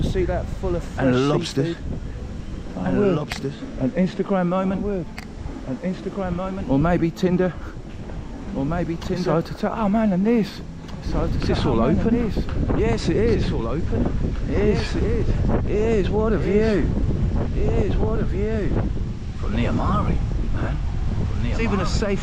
see that full of fresh seafood and lobsters. I would. An Instagram moment. Or maybe Tinder. Decided to tell, oh man, and this. Is this all open? Yes, it is. It is. It is. What a view. From Amari,